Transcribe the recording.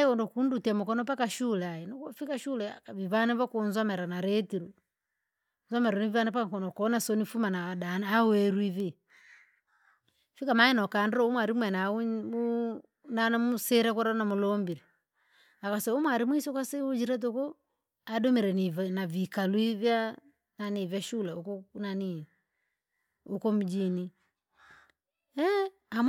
maiyona ukundute mukono mpaka shule ayi nukufika shule akavivana vakunzomera nalitirwe, nzomera nivana vankuno koona sonifuma na ada na au werwi vii. fika mahari nokandre umwari mwene aunyi muu nana musira kura namulumbire, avase umwari mwise ukasiujire tuku, adumire nive navikarwi vya! Nanivwshure uku- nanii, uko mijini!, eehe?